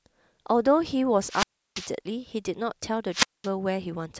although he was repeatedly he did not tell the where he wanted